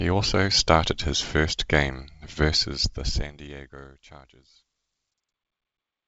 He also started his first game versus the San Diego Chargers.